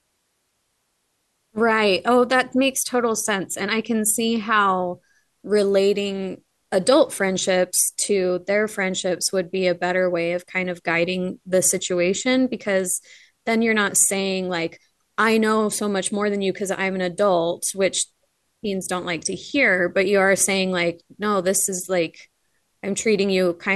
Right. Oh, that makes total sense. And I can see how relating adult friendships to their friendships would be a better way of kind of guiding the situation because then you're not saying, like, I know so much more than you because I'm an adult, which teens don't like to hear, but you are saying, like, no, this is like, I'm treating you kind